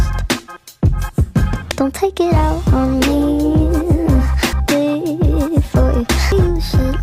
Don't take it out on me. sympathy for you. you should